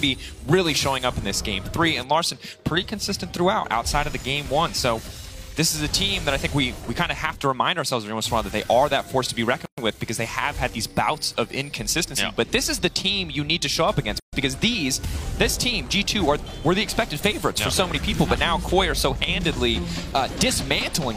really showing up in this game three. And Larssen, pretty consistent throughout, outside of the game one. So this is a team that I think we, we kind of have to remind ourselves every once in a while that they are that force to be reckoned with because they have had these bouts of inconsistency. Yeah. But this is the team you need to show up against because these, this team, G2, are were the expected favorites yeah. for so many people, but now Koi are so handedly uh, dismantling